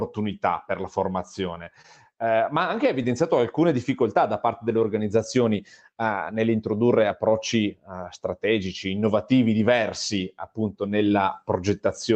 opportunità per la formazione, eh, ma anche ha evidenziato alcune difficoltà da parte delle organizzazioni eh, nell'introdurre approcci eh, strategici, innovativi, diversi appunto nella progettazione